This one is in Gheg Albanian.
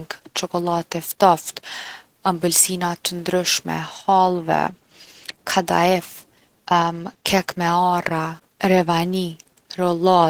çokolladë e ftoftë, ëmbëlsina t’ndryshme, hallve, kadaif, kek me arra, ravani, rolladë,